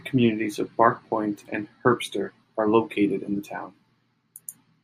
communities of Bark Point and Herbster are located in the town.